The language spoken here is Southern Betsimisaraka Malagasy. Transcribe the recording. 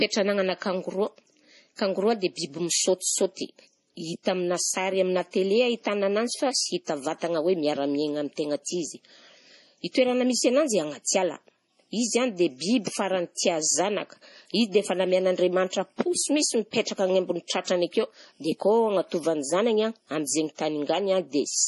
Toetra anagnanà kangoroa, kangoroa dia biby misaotisaoty, hita aminà sary aminà télé ahitana ananjy fa sy hita vatagna hoe miara-miaigna am'tegna aty izy, i toerana misy ananjy agnaty ala, izy a de biby farany tia zanaka, izy dia efa namiàn'Andriamanitra posy mihisy mipetraka agny ambony tratrany akeo dia akao agnatovany zagnany a am'zainy tany hingany a dia sy